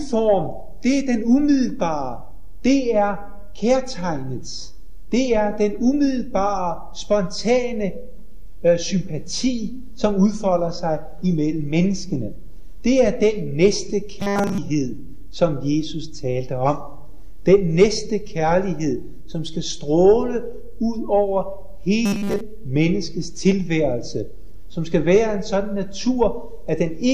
form, det er den umiddelbare, det er kærtegnets, det er den umiddelbare, spontane øh, sympati, som udfolder sig imellem menneskene. Det er den næste kærlighed, som Jesus talte om. Den næste kærlighed, som skal stråle ud over hele menneskets tilværelse, som skal være en sådan natur, at den